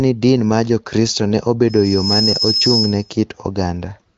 ni din ma Jokristo ne obedo yo ma ne ochung�ne kit oganda